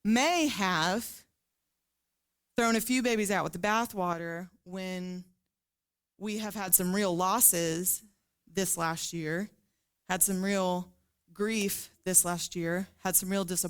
may have thrown a few babies out with the bathwater when we have had some real losses this last year, had some real grief this last year, had some real